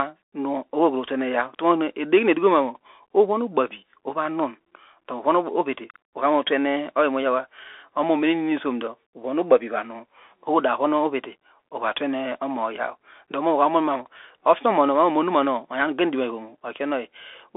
nuanu oho ulum twene uyaw tomo keme edegineye edukomamu uvonu ubavi unun do uvon uviti twenen omo iyaw do mumonmanu osnomonou manoka onumanow onyan gendimom ivom okienow